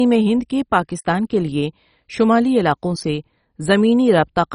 ہند کے پاکستان کے لیے شمالی علاقوں سے زمینی رابطہ